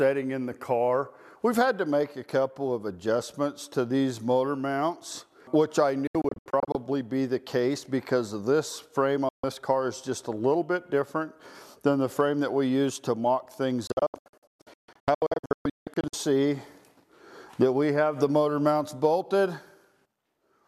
setting in the car, we've had to make a couple of adjustments to these motor mounts, which I knew would probably be the case because this frame on this car is just a little bit different than the frame that we used to mock things up. However, you can see that we have the motor mounts bolted